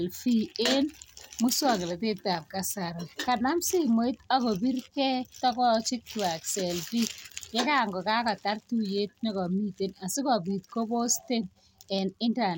selfie. Kanam simoit ako birke togoch chuak selfie. Ye ko kagotar tuiyek negamiten asigobiit ko posten en internet